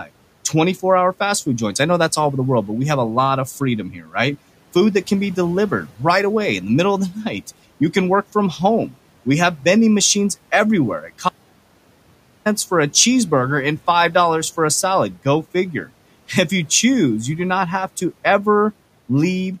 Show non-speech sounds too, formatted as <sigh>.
24 hour fast food joints. I know that's all over the world, but we have a lot of freedom here, right? Food that can be delivered right away in the middle of the <laughs> night. You can work from home. We have vending machines everywhere. It costs cents for a cheeseburger and $5 for a salad. Go figure. If you choose, you do not have to ever leave